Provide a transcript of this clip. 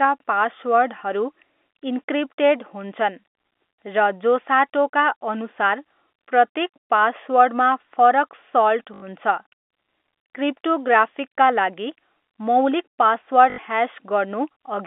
पासवर्डहरू encrypted हुन्छन्, र जोसाटोका अनुसार, प्रत्येक पासवर्डमा फरक 'सल्ट' हुन्छ, क्रिप्टोग्राफिकका लागि, मौलिक पासवर्ड ह्यास गर्नु